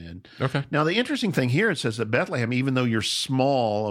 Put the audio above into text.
Then, okay. Now, the interesting thing here it says that Bethlehem, even though you're small